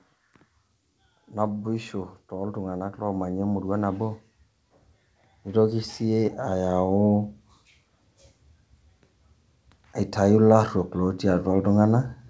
naboisho toltung'anak lomanya emurua nabo. Nitoki si ayau, aitau larruok lotii atua iltung'anak,